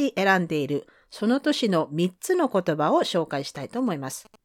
選んでいる、その年の3つの言葉を紹介したいと思います。